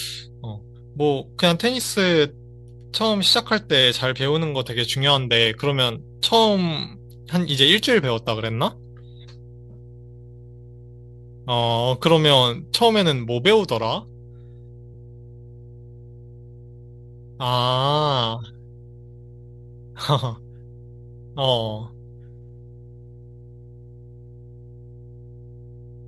어, 뭐 그냥 테니스 처음 시작할 때 잘 배우는 거 되게 중요한데 그러면 처음 한 이제 일주일 배웠다 그랬나? 어, 그러면 처음에는 뭐 배우더라? 아, 어,